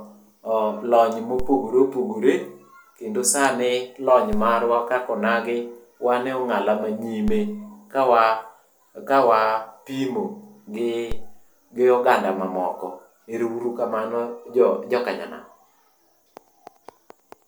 lony mopogore opogore kendo sani lony marwa kaka onagi wane ong’ala manyime ka wa, ka wapimo gi oganda mamoko. Ero uru kamano jokanyanam .